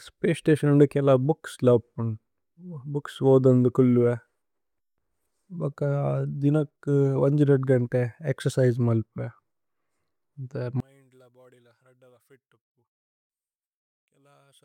സ്പചേ station അദു കേല books ലൌപന് ഭൂക്സ്। വോദന്ദു കുല്ലു ദിനക് ഗന്തേ ഏക്സേര്ചിസേ മല്പ। മിന്ദ് ല, ബോദ്യ് ല, ഹേഅര്ത് ല, ഫിത് ല। കേല।